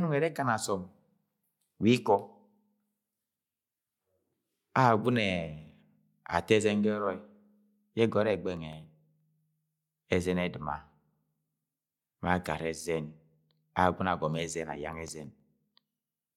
ẹnong ẹrẹ ekana agọm wa ikọ Agwagune ato ẹzẹn ga erọi ye egore egbem nwẹ ẹzẹn edṫma emọ agarai ẹzẹn. Agwagwne agọmọ ẹzẹn ayang ẹzẹn,